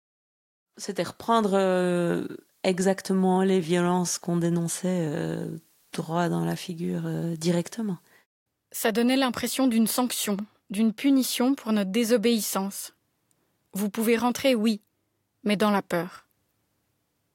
C'était reprendre euh, exactement les violences qu'on dénonçait euh, droit dans la figure euh, directement. Ça donnait l'impression d'une sanction, d'une punition pour notre désobéissance. Vous pouvez rentrer, oui, mais dans la peur.